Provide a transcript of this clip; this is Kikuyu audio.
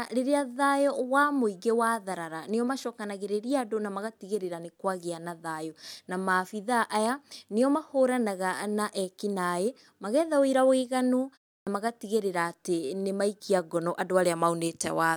rĩrĩa thayũ wa mũingĩ watharara nĩo macokanagĩrĩria andũ na magatigĩrĩra nĩkwagĩa na thayũ. Na maabithaa aya nĩo mahũranaga na ekinaĩ, magetha ũira mũiganu magatigĩrĩra atĩ nĩmaikia ngono andũ arĩa maunĩte watho.